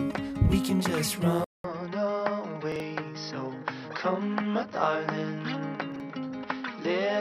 just run away. So come, my darling, let